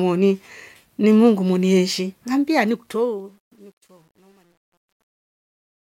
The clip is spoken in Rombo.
moni ni muungu moni eeshi ngammbia nikutrou nikutro umanye na umanye vafele vaevaami